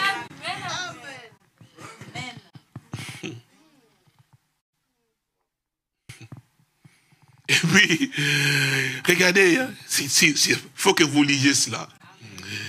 Et puis, regardez, il hein, faut que vous lisez cela.